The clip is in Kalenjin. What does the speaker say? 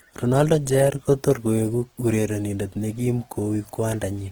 Ronaldo Jr kotorkoeku urerenindet ne kim koi kwanda nyin?